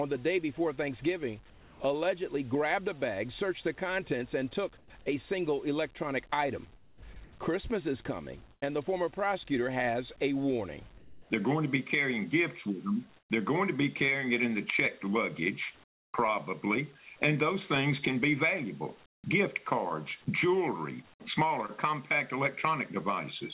on the day before Thanksgiving allegedly grabbed a bag, searched the contents, and took a single electronic item. Christmas is coming, and the former prosecutor has a warning. They're going to be carrying gifts with them. They're going to be carrying it in the checked luggage, probably, and those things can be valuable gift cards, jewelry, smaller compact electronic devices.